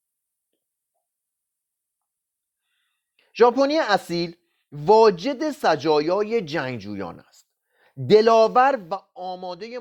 ژاپنی اصیل واجد سجایای جنگجویان است دلاور و آماده